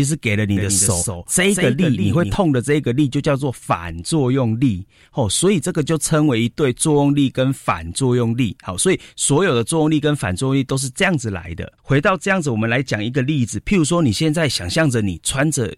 实给了你的手这个力，你会痛的这个力就叫做反作用力，哦，所以这个就称为一对作用力跟反作用力。好，所以所有的作用力跟反作用力都是这样子来的。回到这样子，我们来讲一个例子，譬如说你现在想象着你穿着